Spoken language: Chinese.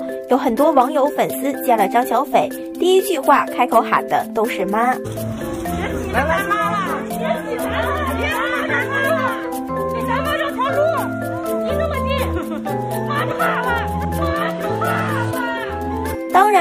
有很多网友粉丝见了张小斐，第一句话开口喊的都是“妈”。别起来妈妈别妈妈了，妈给咱妈让条路，离那么近，妈妈妈。